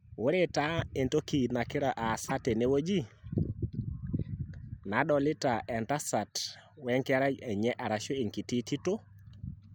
Ore taa entoki nakira aasa tenewueji, nadolita entasat wenkerai enye arashu enkiti tito,